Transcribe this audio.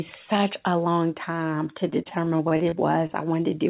such a long time to determine what it was I wanted to do